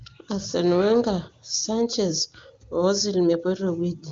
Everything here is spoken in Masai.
Arsene Wenger:Sanchez o Ozil mepoito aiweji.